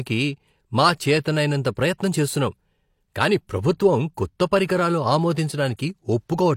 మా చేతనైనంత ప్రయత్నం చేస్తున్నాం కాని ప్రభుత్వం కొత్త పరికరాలు ఆమోదించడానికి ఒప్పుకోవట్లేదు.